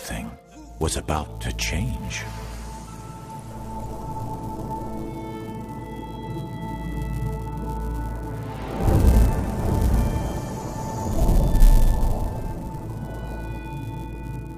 was about to change.